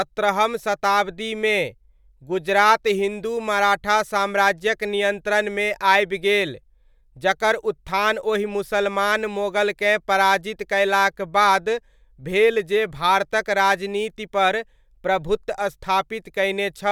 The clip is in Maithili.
सत्रहम शताब्दीमे, गुजरात हिन्दू मराठा साम्राज्यक नियन्त्रणमे आबि गेल, जकर उत्थान ओहि मुसलमान मोगलकेँ पराजित कयलाक बाद भेल जे भारतक राजनीतिपर प्रभुत्व स्थापित कयने